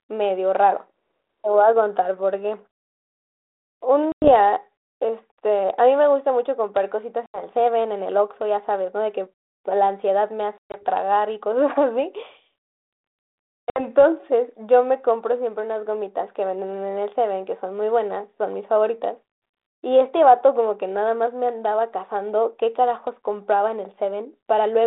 medio raro. Te voy a contar por qué. Un día, este, a mí me gusta mucho comprar cositas el Seven, en el Oxxo, ya sabes, ¿no? De que la ansiedad me hace tragar y cosas así. Entonces, yo me compro siempre unas gomitas que venden en el Seven, que son muy buenas, son mis favoritas. Y este vato como que nada más me andaba cazando qué carajos compraba en el Seven para luego